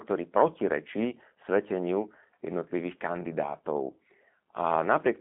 ktorý protirečí sveteniu jednotlivých kandidátov. A napriek